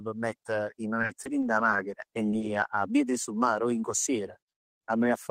permetter 'e m' mett dint 'a machin e ji 'a Vietri sul Mare o in Costiera, p' m' ji a fa